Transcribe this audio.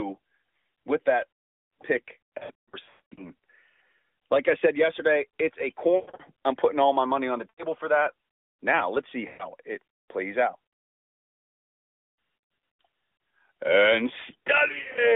with that pick at number 17. Like I said yesterday, it's a corner. I'm putting all my money on the table for that. Now let's see how it plays out. And studying,